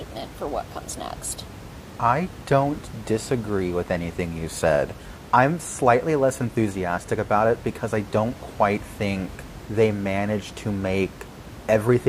for what comes next. I don't disagree with anything you said. I'm slightly less enthusiastic about it because I don't quite think they managed to make everything